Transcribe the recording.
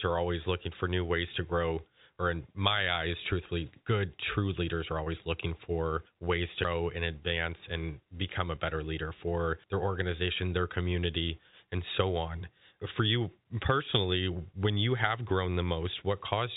are always looking for new ways to grow or in my eyes, truthfully, good, true leaders are always looking for ways to grow and advance and become a better leader for their organization, their community, and so on. For you personally, when you have grown the most, what caused